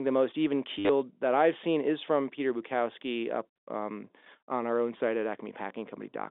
the most even keeled that I've seen is from Peter Bukowski up um, on our own site at acmepackingcompany.com.